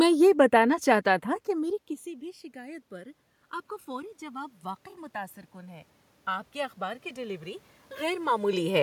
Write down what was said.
میں یہ بتانا چاہتا تھا کہ میری کسی بھی شکایت پر آپ کا فوری جواب واقعی متاثر کن ہے۔ آپ کے اخبار کی ڈلیوری غیر معمولی ہے۔